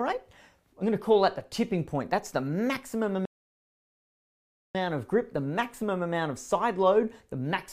I'm going to call that the tipping point. That's the maximum amount of grip, the maximum amount of side load, the maximum